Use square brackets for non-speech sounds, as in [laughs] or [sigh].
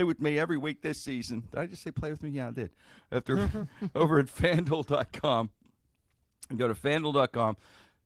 with me every week this season. Did I just say play with me? Yeah, I did. After [laughs] over at fanduel.com Go to fanduel.com,